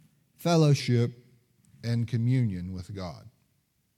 fellowship, and communion with God.